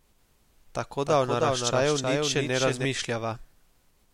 Tako, da o naraščaju nič še ne razmišljava.